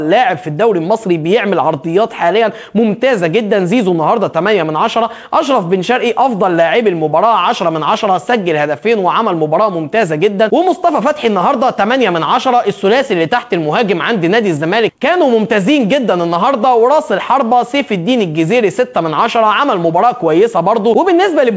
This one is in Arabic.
لاعب في الدوري المصري بيعمل عرضيات حاليا ممتازه جدا زيزو النهارده 8 من 10 اشرف بن شرقي افضل لاعب المباراه 10 من 10 سجل هدفين وعمل مباراه ممتازه جدا ومصطفى فتحي النهارده 8 من 10 الثلاثي اللي تحت المهاجم عند نادي الزمالك كانوا ممتازين جدا النهارده وراس الحربه سيف الدين الجزيري 6 من 10 عمل مباراه كويسه برضه وبالنسبه